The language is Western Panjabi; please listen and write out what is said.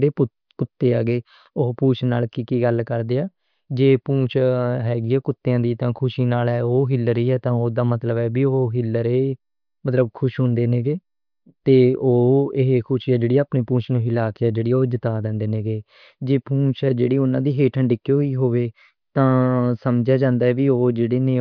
وی آپا کہہ سکدے اوہ پونچھ نال کی کی گَل کردا ہے۔ جے پونچھ کُتے دے خوشی نال ہِل رہی ہے تے اوہ دے مطلب خوش ہون دا ہوندا ہے تے اوہ ایہی خوشی جِھڑی اپنی پونچھ نوں ہِلا کے جتا دیندے نیں۔ جے پونچھ جِھڑی ہِٹھے ڈگی ہوئی ہووے تے سمجھیا جاندا اے اوہ جڑے نیں